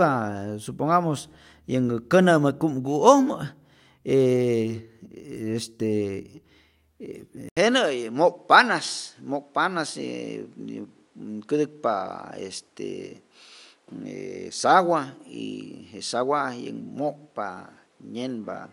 supongamos yanhä känä'mä kumku'ojmä ee este e jenä mo'kpanas, mo'kpanas ee kätäkpa este sawa y je sawa' yänh mo'kpa nyenpa